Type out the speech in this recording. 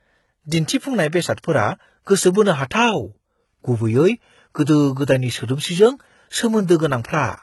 दिन्थिफुंनाय बेसादफोरा गोसो बोनो हाथाव, गुबैयै गोदो-गोदायनि सोदोमस्रिजों सोमोन्दो गोनांफ्रा!